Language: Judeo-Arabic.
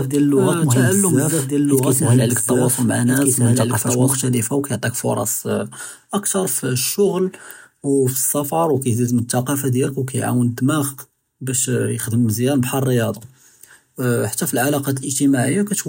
אה תַעַלֵּם בְּזַאף דִיַאל אֶלְלּוּغات מֻהִימּ בְּזַאף חֵית כּיִסַהֵל עְלַيك תְּתוּאוּל מַעַ נַאס מִן תַקַאוּפַאת מֻכְתַלִיפָה וּכּיַעְטִيك פֻּרְסַא אַכְתַּר פִּלְעַשַּׁל וְסַפַר וּכּיִזִיד מִן תַקַאפַת דִיַאלֶך וּכּיַעְוּן אֶלְדִּמַּאע בַּאש יִחְדַם מְזְיַאן בְּחֵאל אֶלְרִיاضة וְחַתּّى פִּלְעَلَاقַּאת אֶסְסִיַאסִיַּה